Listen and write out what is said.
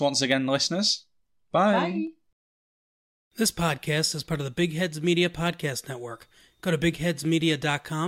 once again, listeners. Bye. Bye. This podcast is part of the Big Heads Media Podcast Network. Go to bigheadsmedia.com